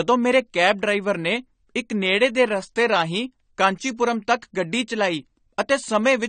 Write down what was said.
ਜਦੋਂ ਮੇਰੇ cab driver ਨੇ ਇੱਕ ਨੇੜੇ ਦੇ ਰਾਸਤੇ ਰਾਹੀਂ ਕਾਂਚੀਪੁਰਮ ਤੱਕ ਗੱਡੀ ਚੱਲਾਈ ਅਤੇ ਸਮੇਂ ਵਿੱਚ